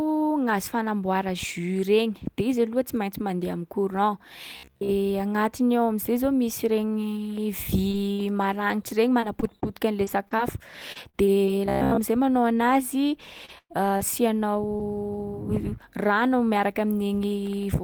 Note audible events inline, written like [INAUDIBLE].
gnazy fanamboara jus regny. De izy aloha tsy maintsy mandeha am'courant. De agnatiny ao am’zay zao misy regny vy maranitsy regny manapotipotiky an’le sakafo. De lafa anao am’zay manao anazy, asiànao [HESITATION] rano miaraka amin’igny